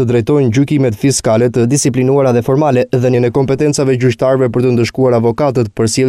drejtojnë gjukimet fiskale të disiplinuara dhe formale dhe njën e kompetencave gjyshtarëve për të ndëshkuar avokatët për si që